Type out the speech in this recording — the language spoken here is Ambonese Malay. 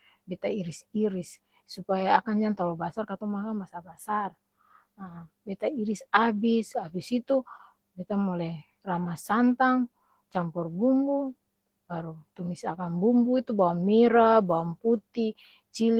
beta iris-iris, supaya akang jang talalu basar katong makang basar-basar, haa beta iris abis, abis itu beta mulai ramas santang, campor bumbu, baru tumis akang bumbu tu baw'ng mera, baw'ng puti, cili,